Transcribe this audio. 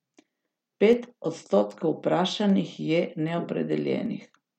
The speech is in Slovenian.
Pet odstotkov vprašanih je neopredeljenih.